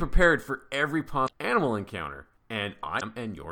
prepared for every possible animal encounter. And I am, and you're